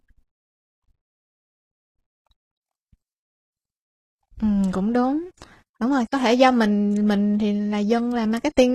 Ừm, cũng đúng. Đúng rồi, có thể do mình mình thì là dân làm marketing